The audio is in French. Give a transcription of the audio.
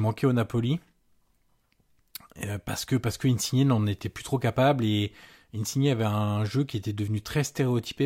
manquait au Napoli parce que parce que Insigne n'en était plus trop capable et Insigne avait un jeu qui était devenu très stéréotypé